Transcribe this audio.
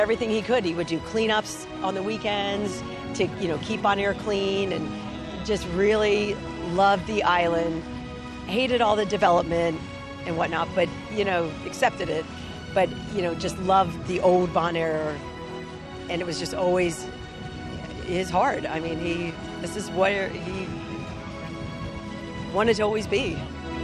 everything he could. He would do cleanups on the weekends to, you know, keep Bonaire clean and just really loved the island, hated all the development and whatnot, but, you know, accepted it. But, you know, just loved the old Bonaire. And it was just always is hard. I mean, he this is where he wanted to always be.